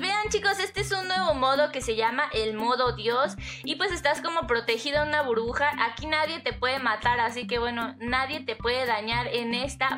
Vean, chicos, este es un nuevo modo que se llama el modo Dios. Y pues estás como protegido en una burbuja. Aquí nadie te puede matar, así que bueno, nadie te puede dañar en esta